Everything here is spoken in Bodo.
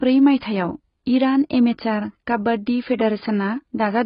ब्रै माइथायाव ईरान एमेचार काबाड्डी फेडारेशनआ दाजादोंमोन।